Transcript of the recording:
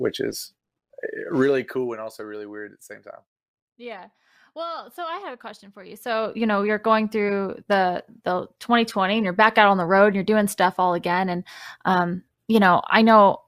which is eh, really cool and also really weird at the same time. Yeah. Well, so I had a question for you. So, you know, you're going through the the 2020 and you're back out on the road and you're doing stuff all again and um, you know, I know